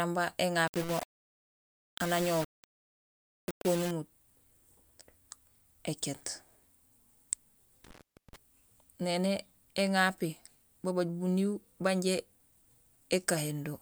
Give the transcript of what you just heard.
éramba éŋapi bo ukenumut éjéét. Néni éŋapi babay buniiw banjé ékahéén do